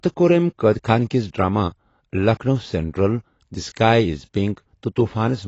کوٚر أمہِ قٲد خانٕکِس drama 'Lucknow central', 'the sky is pink' تہٕ'طوٗفانس'